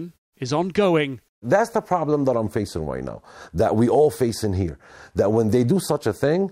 is ongoing. That's the problem that I'm facing right now, that we all facing here. That when they do such a thing